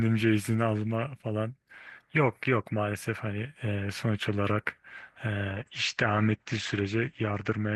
kendimce izin alma falan. Yok yok maalesef hani e, sonuç olarak e, iş devam ettiği sürece yardırmaya